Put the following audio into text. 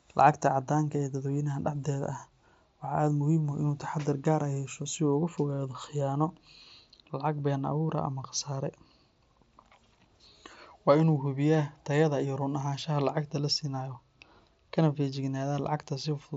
lacagta caddaanka ah ee dadweynaha dhexdeeda ah, waxaa aad muhiim u ah inuu taxadar gaar ah yeesho si uu uga fogaado khiyaano, lacag been abuur ah ama khasaare. Waa in uu hubiyaa tayada iyo run ahaanshaha lacagta la siinayo, kana feejignaadaa lacagta si fudud